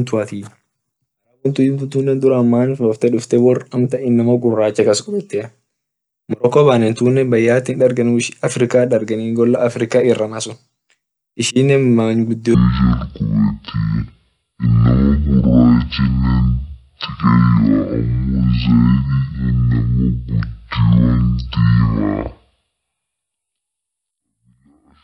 dimtuatii inama kunne duran many tok dufte wor africa kas kubete morocco baneti ishin bayat hindargenu africat dargeni africa irana sun ishinne manya gudio jal kubeti inama gurachi dikeyoa zaidi inama gudete dimaa